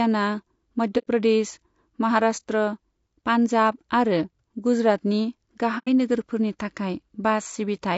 हारियाणा, मध्य प्रदेश, महाराष्ट्र, पान्जाब आरो गुजरातनि गाहाय नोगोरफोरनि थाखाय बास सिबिथाय